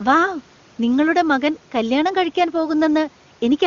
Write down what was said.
Wow! നിങ്ങളുടെ മകൻ കല്യാണം കഴിക്കാൻ പോകുന്നെന്ന്